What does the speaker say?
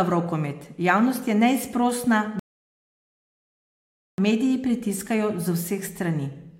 v rokomet, javnost je neizprosna, mediji pritiskajo z vseh strani.